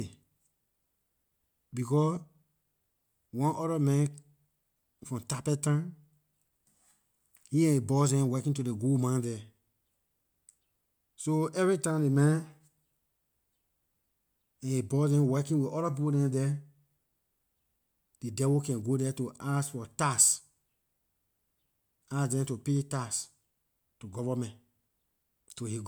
becor one orda man from tappitta he and his boys dem working to ley gold mine there so every time ley man and his boys dem working with orda people dem there the devil can go there to ask for tax ask them to pay tax to government to his